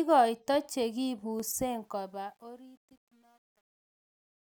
Kikoitoi chekibuse kobo oritit nitok.